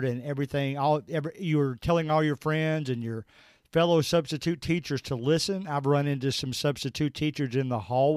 and everything. All every, you're telling all your friends and your fellow substitute teachers to listen. I've run into some substitute teachers in the hallway